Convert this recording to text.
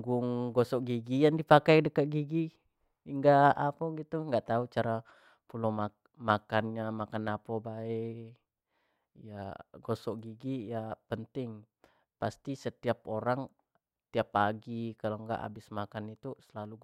punggung gosok gigi yang di pakai dekat gososk gigi hibgga, apo gitu dak tau pulo caro makan nyo makan apo bae, gosok gigi ya penting pasti setiap orang, setiap pagi kalua gak habis makan itu elalu